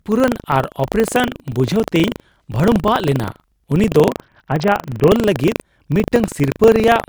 ᱠᱷᱩᱛᱤᱯᱩᱨᱩᱱ ᱟᱨ ᱚᱯᱟᱨᱮᱥᱚᱱ ᱵᱩᱡᱷᱟᱹᱣᱛᱮᱧ ᱵᱷᱟᱲᱩᱢᱵᱷᱟᱜ ᱞᱮᱱᱟ ᱾ ᱩᱱᱤ ᱫᱚ ᱟᱡᱟᱜ ᱫᱚᱞ ᱞᱟᱹᱜᱤᱫ ᱢᱤᱫᱴᱟᱝ ᱥᱤᱨᱯᱟᱹ ᱨᱮᱭᱟᱜ